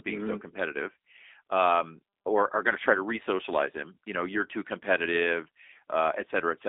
being mm-hmm. so competitive. Um, or are going to try to re-socialize him you know you're too competitive uh, et cetera et